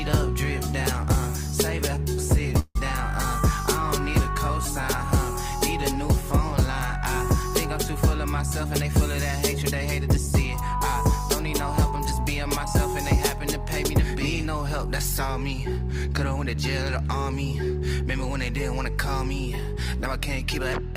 of the army. Remember when they didn't wanna call me? Now I can't keep it, that's